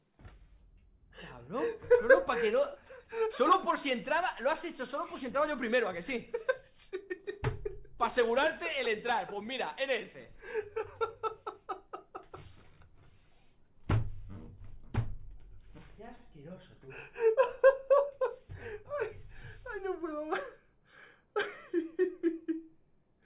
Cabrón, solo para que no. Solo por si entraba. Lo has hecho solo por si entraba yo primero, ¿a que sí? Para asegurarte el entrar. Pues mira, NF. Qué asqueroso, tú. ay, no puedo más.